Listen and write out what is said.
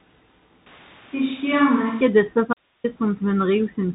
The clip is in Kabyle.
ticki neḥka-d ass-a taqsiḍt n tmenɣiwt n